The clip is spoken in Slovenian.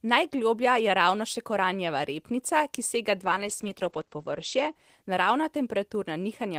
Najgloblja je ravno Šekoranjeva repnica, ki sega dvanajst metrov pod površje, naravna temperaturna nihanja